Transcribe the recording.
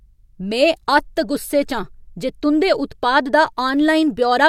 में अत्त गुस्से च आं जे तुं'दे उत्पाद दा आनलाइन ब्यौरा